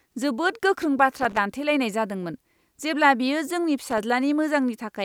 जोबोद गोख्रों बाथ्रा दान्थेलायनाय जादोंमोन, जेब्ला बियो जोंनि फिसाज्लानि मोजांनि थाखाय